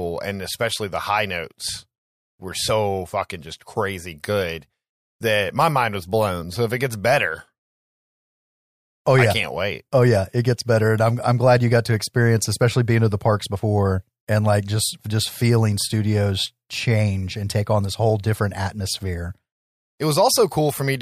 and especially the high notes were so fucking just crazy good that my mind was blown. So if it gets better, oh yeah, I can't wait. Oh yeah, it gets better, and I'm I'm glad you got to experience, especially being to the parks before, and like just just feeling studios change and take on this whole different atmosphere. It was also cool for me